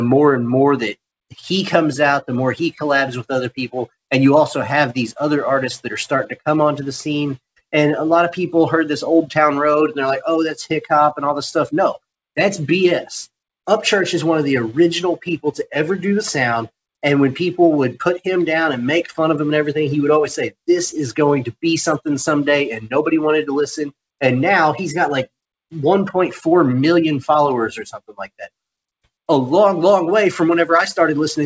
more and more that he comes out, the more he collabs with other people. And you also have these other artists that are starting to come onto the scene and a lot of people heard this Old Town Road and they're like, oh, that's hick hop and all this stuff. No, that's BS. Upchurch is one of the original people to ever do the sound. And when people would put him down and make fun of him and everything, he would always say, This is going to be something someday. And nobody wanted to listen. And now he's got like 1.4 million followers or something like that. A long, long way from whenever I started listening